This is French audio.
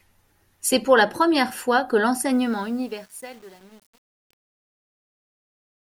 C'est pour la première fois que l'enseignement universel de la musique est institué.